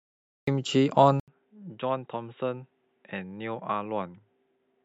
Lim Chee Onn John Thomson and Neo Ah Luan